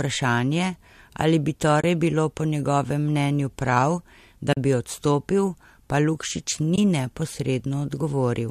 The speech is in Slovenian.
vprašanje, ali bi torej bilo po njegovem mnenju prav, da bi odstopil, pa Lukšič ni neposredno odgovoril.